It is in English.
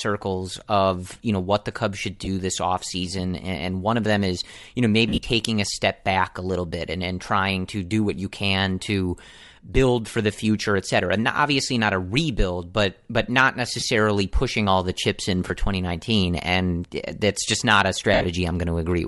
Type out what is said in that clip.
circles of you know what the cubs should do this offseason and, and one of them is you know maybe taking a step back a little bit and, and trying to do what you can to build for the future, et cetera. And obviously not a rebuild, but but not necessarily pushing all the chips in for 2019. And eh, that's just not a strategy I'm going to agree